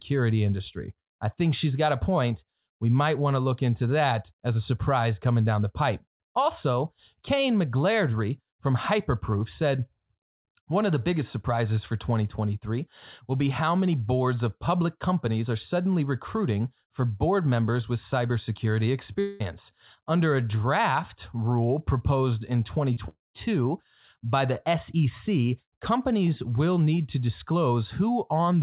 security industry. I think she's got a point. We might want to look into that as a surprise coming down the pipe. Also, Kayne McGladrey from Hyperproof said, one of the biggest surprises for 2023 will be how many boards of public companies are suddenly recruiting for board members with cybersecurity experience. Under a draft rule proposed in 2022 by the SEC, companies will need to disclose who on